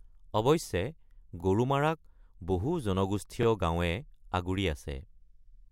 অৱশ্যে গৰুমাৰাক বহু জনগোষ্ঠীয় গাঁৱে আগুৰি আছে।